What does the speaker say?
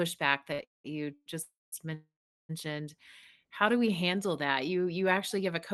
pushback that you just mentioned. How do we handle that? You you actually give a